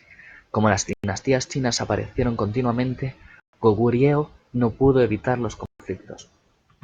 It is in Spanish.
Como las dinastías chinas aparecieron continuamente, Goguryeo no pudo evitar los conflictos.